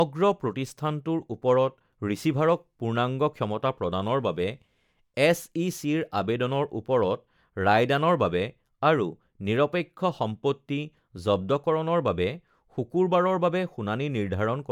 সমগ্ৰ প্ৰতিষ্ঠানটোৰ ওপৰত ৰিচিভাৰক পূৰ্ণাংগ ক্ষমতা প্ৰদানৰ বাবে এছ.ই.চি.-ৰ আবেদনৰ ওপৰত ৰায়দানৰ বাবে আৰু নিৰপেক্ষ সম্পত্তি জব্দকৰণৰ বাবে শুকুৰবাৰৰ বাবে শুনানি নিৰ্ধাৰণ